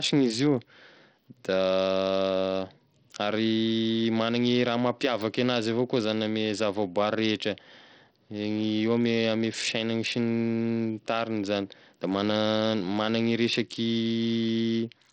izy io, da ary magnane raha mampiavaky anazy avao koa zany gn'ame zavaboary rehetra, io eo ame fiaignane sy ny tariny zany da magna magnane resaky